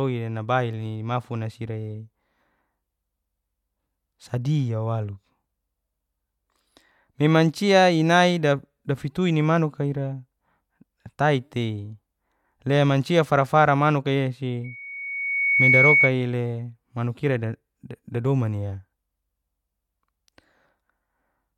nabail ni mafun'na si iraee sadia walu me mancia si nai dafituini manuka ira jaitei re mancia fara fara manuki me darokai le manuk ira dadomani